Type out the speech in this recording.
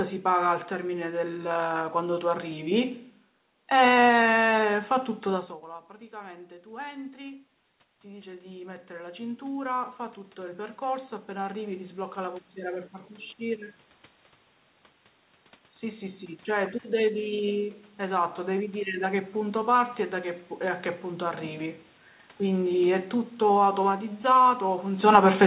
si paga al termine del eh, quando tu arrivi e fa tutto da sola. Praticamente tu entri, ti dice di mettere la cintura, fa tutto il percorso, appena arrivi ti sblocca la portiera per farti uscire. Sì, sì, sì, cioè tu devi, esatto, devi dire da che punto parti e, da che pu- e a che punto arrivi. Quindi è tutto automatizzato, funziona perfettamente.